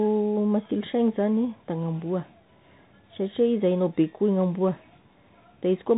masilo sainy zany da ny amboa, satria aignao baikona amboa, de izy koa